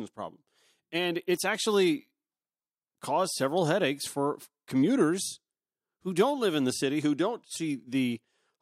problem. And it's actually caused several headaches for commuters who don't live in the city, who don't see the